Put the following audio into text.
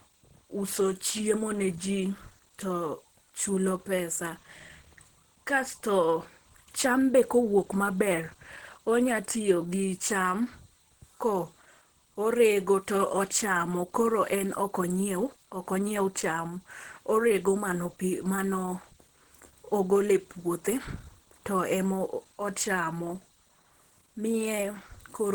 uso chiemo ne jii to chulo pesa. Kasto cham ber kowuok maber onya tiyo gi cham ko orego to ochamo, koro en ok onyiew ok onyiew cham orego mano manogole puothe to emochamo, miye koro